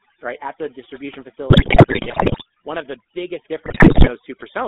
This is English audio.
right, at the distribution facility every day, one of the biggest differences in those two personas